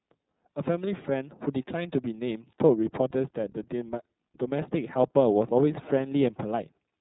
a family friend who declined to be named told reporters that the domestic helper was always friendly and polite